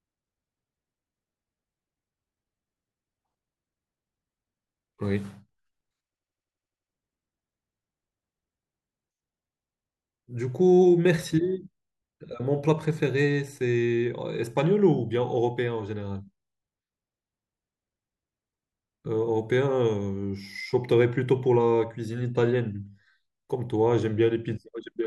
oui. Du coup, merci. Mon plat préféré, c'est euh, espagnol ou bien européen en général? Euh, européen, euh, j'opterais plutôt pour la cuisine italienne. Comme toi, j'aime bien les pizzas, j'aime bien